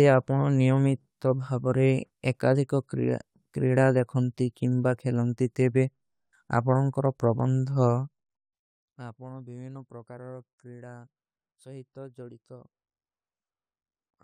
ଆପନୋଂ ନିଯମିତ ଭାବରେ ଏକାଦୀ କୋ କ୍ରିଡା ଦେଖନତୀ। କୀଂବା ଖେଲନତୀ ତେଵେ ଆପନୋଂ କର ପ୍ରବଂଦ ହୋ ଆପନୋଂ। ଭୀମେନୋଂ ପ୍ରକାରାରୋଂ କ୍ରିଡା ସହୀତୋଂ ଜଡିତୋଂ